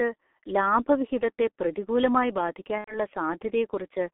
ലാഭവിഹിതത്തെ പ്രതികൂലമായി ബാധിക്കാനുള്ള സാധ്യതയെക്കുറിച്ച്